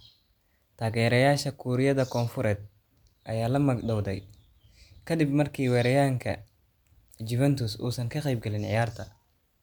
Taageerayaasha Kuuriyada Koonfureed ayaa la magdhawday kaddib markii weeraryahanka Juventus uusan ka qeybgalin ciyaarta.